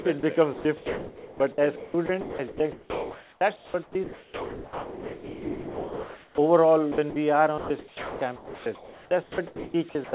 well it said. becomes different. Yeah, but absolutely. as student, as youngsters, that's what the student community, you know, uh, overall when we are on the student campuses, yes. that's what it teaches